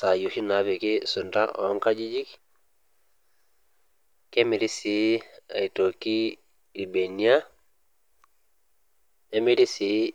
saai oshi napiki isunta onkajijik kemiri sii aitoki irbenia nemiri sii